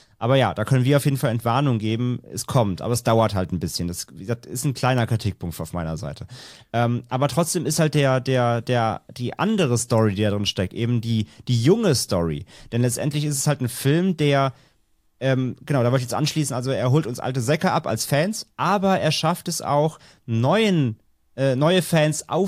Aber ja, da können wir auf jeden Fall Entwarnung geben, es kommt, aber es dauert halt ein bisschen. Das, das ist ein kleiner Kritikpunkt auf meiner Seite. Ähm, aber trotzdem ist halt der, der, der die andere Story, die da drin steckt, eben die, die junge Story. Denn letztendlich ist es halt ein Film, der ähm, genau, da wollte ich jetzt anschließen, also er holt uns alte Säcke ab als Fans, aber er schafft es auch, neuen, äh, neue Fans